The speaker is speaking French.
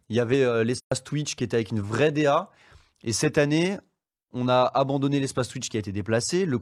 il y avait euh, l'espace Twitch qui était avec une vraie DA. Et cette année, on a abandonné l'espace Twitch qui a été déplacé. Le